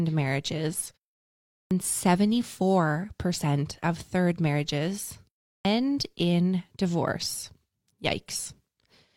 marriages and 74% of third marriages end in divorce? Yikes.